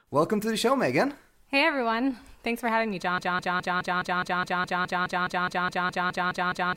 Welcome to the show, Meghan. Hey, everyone. Thanks for having me, John. uh,